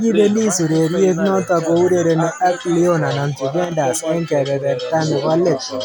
chikipelis ureriet noto kourereni ak Lyon anan Juventus eng kepeperta nebo let.